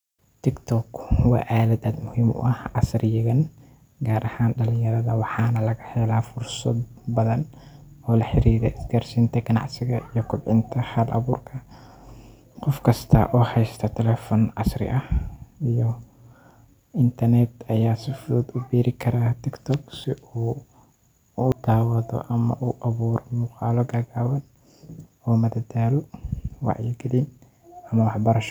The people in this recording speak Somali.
TikTok waa aalad aad muhiim u ah casrigan, gaar ahaan dhallinyarada, waxaana laga helaa fursado badan oo la xiriira isgaarsiinta, ganacsiga, iyo kobcinta hal-abuurka. Qof kasta oo haysta taleefan casri ah iyo internet ayaa si fudud ugu biiri kara TikTok si uu u daawado ama u abuuro muuqaallo gaagaaban oo madadaalo, wacyigelin, ama waxbarasho